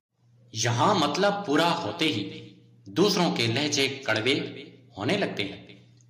یہاں مطلب پورا ہوتے ہی دوسروں کے لہجے کڑوے ہونے لگتے ہیں